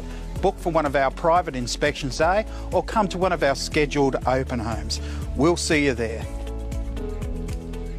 Book for one of our private inspections today or come to one of our scheduled open homes. We'll see you there.